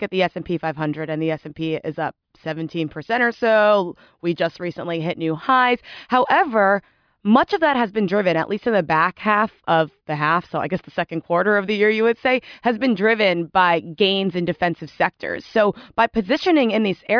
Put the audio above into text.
at the S&P 500 and the S&P is up 17% or so. We just recently hit new highs. However, much of that has been driven, at least in the back half of the half, so I guess the second quarter of the year, you would say, has been driven by gains in defensive sectors. So by positioning in these